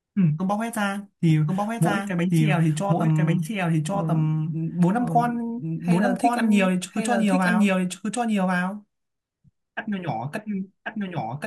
ừ, tôi bóc hết ra thì mỗi cái bánh xèo thì cho tầm ờ, bốn năm con hay là thích ăn nhiều thì cứ cho nhiều vào cắt nhỏ nhỏ cắt